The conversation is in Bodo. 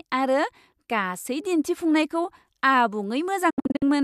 आरो गासै दिन्थिफुंनायखौ आबुङै मोजां मोनदोंमोन।